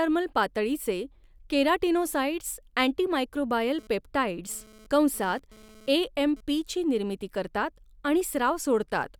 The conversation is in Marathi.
पातळीचे केराटिनोसाइटस् अँटिमायक्रोबायल पेपटाइडस् कंसात एएमपी ची निर्मिती करतात आणि स्राव सोडतात.